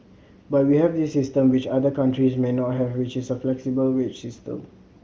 but we have this system which other countries may not have which is a flexible wage system